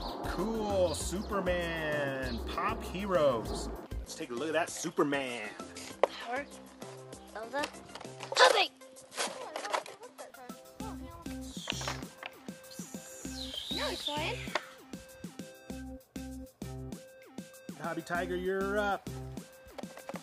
Cool. Superman Pop Heroes. Let's take a look at that Superman. Power. Zelda. Puppy. No, it's Hobby Tiger, you're up